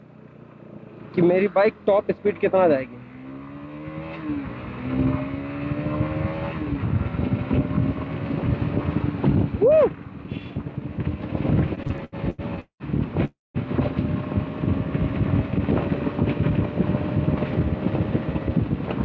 कि मेरी bike top speed कितना जाएगी